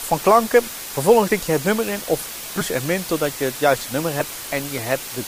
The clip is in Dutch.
van klanken. Vervolgens tik je het nummer in of plus en min totdat je het juiste nummer hebt en je hebt de